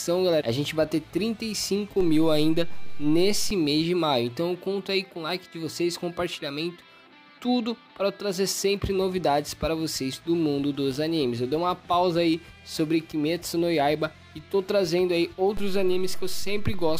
galera, é a gente bater 35 mil ainda nesse mês de maio. Então eu conto aí com like de vocês, compartilhamento, tudo para trazer sempre novidades para vocês do mundo dos animes. Eu dei uma pausa aí sobre Kimetsu no Yaiba e tô trazendo aí outros animes que eu sempre gosto